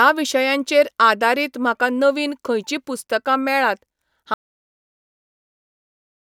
विशयांचेर आदारीत म्हाका नवीन खंयचीं पुस्तकां मेळात, हांव